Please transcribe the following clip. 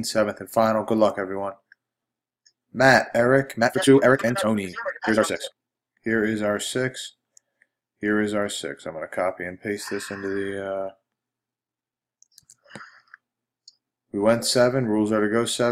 Seventh and final. Good luck, everyone. Matt, Eric, Matt for two, Eric, and Tony. Here's our six. Here is our six. Here is our 6. I'm going to copy and paste this into the... Uh, we went 7. Rules are to go 7,